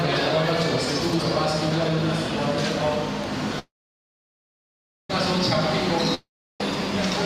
年，要腰要九十度、九八十度这样子弯着腰，那时候墙壁工甚